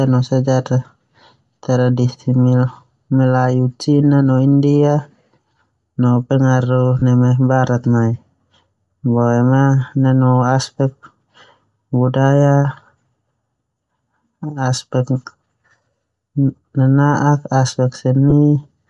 no sejarah neme tradisi melayu, Cina india no pengaruh barat boema nanu aspek budaya, aspek nana'ak